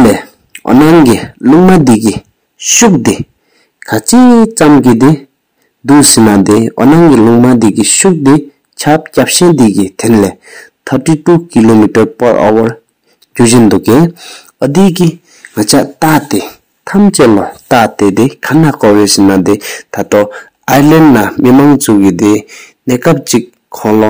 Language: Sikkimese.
དེ་ལའི ཨོ་ནངས་གི ལུང་མ་དེ་ཀེ ཤུཀ་དེ་ཁག་ཆེ་དུས་སེ་ན དེས་། ཨོ་ན་ཀེ ལུང་མ་དེ་ཀེ ཤུཀ་དེ་ཆབ་ཀཔ་ཤ་དེ་ཀེ ཐཱན་ལས་སུང་གཅིག་ལྷ་སྒོ་སུང་འདུགས་། ཨོ་སེ་ཁེ་ནག་ཇ་ཐཱཐེ་ཐེུ་ཚ་ལོ ཐཱཐེ་ཁག་ཧ་ཁོ་སུ་བ་སེ་ན་དེཏ་ཨཱི་རེ་ལེ་ན་ན་མེ་མོང་ དཀའི་ཚུ་ལེད་ཁཔ་ཅུ་སུ་པ་ཤ་མ་ཆོ་ནག་འདུ་སྟེ་།